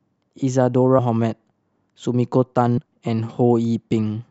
Isadhora Mohamed Sumiko Tan and Ho Yee Ping